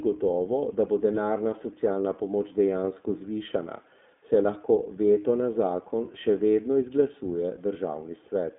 gotovo, da bo denarna socialna pomoč dejansko zvišana, saj lahko veto na zakon še vedno izglasuje državni svet.